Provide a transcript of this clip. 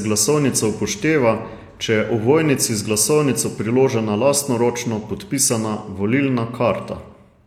glasovnica upošteva, če je ovojnici z glasovnico priložena lastnoročno podpisana volilna karta.